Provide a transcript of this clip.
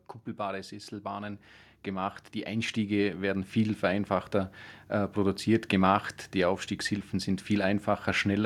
kuppelbare Sesselbahnen gemacht, die Einstiege werden viel vereinfachter äh, produziert, gemacht, die Aufstiegshilfen sind viel einfacher, schneller